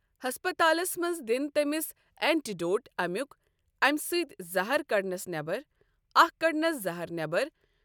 ہٮسپَتالَس منٛز دِنۍ تٔمس اینٹیڈوٹ اَمیُک اَمہِ سۭتۍ زَہر کَڑنس نیٚبر اکھ کَڑنِس زَہر نیبَر